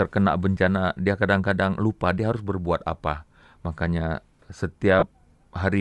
terkena bencana, dia kadang-kadang lupa dia harus berbuat apa. Makanya setiap hari